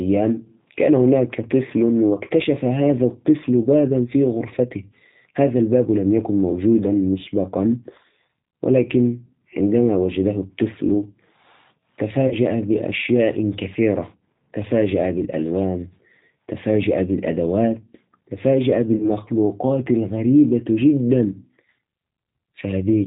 الأيام اكتشف طفل باباً لم يكن موجود سابقاً وبدافع الفضول قرر فتحه ليجد ممراً مظلماً يقوده إلى عالم غريب مليء بالألوان الزاهية والمخلوقات العجيبة كلما استكشف أكثر اكتشف